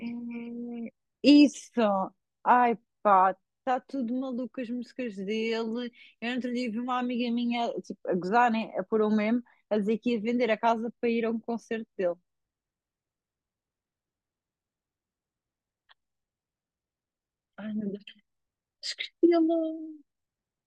é- Isso! Ai, pá, está tudo maluco as músicas dele. Eu outro dia vi uma amiga minha, tipo, a gozar, né? A pôr um meme, a dizer que ia vender a casa para ir a um concerto dele. Ai, meu Deus, esqueci-lo.